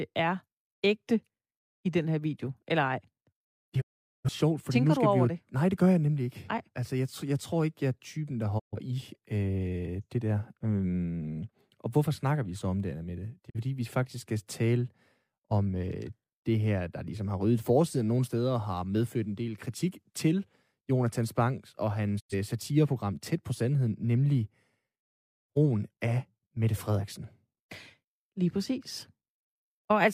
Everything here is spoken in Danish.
er ægte i den her video, eller ej? Det sjovt, fordi Tænker nu skal du over vi jo... det? Nej, det gør jeg nemlig ikke. Nej. Altså, jeg, jeg tror ikke, jeg er typen, der hopper i øh, det der. Øhm, og hvorfor snakker vi så om det, med det? Det fordi, vi faktisk skal tale om øh, det her, der ligesom har ryddet forsiden nogle steder og har medført en del kritik til Jonathan Spangs og hans øh, satireprogram Tæt på Sandheden, nemlig roen af Mette Frederiksen. Lige præcis. Og